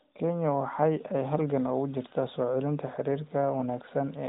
Kenya waxa ay halgan ugu jirtay soo celinta xiriirkii wanaagsanaa ee